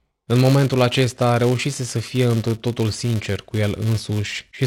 În momentul acesta reușise să fie într totul sincer cu el însuși și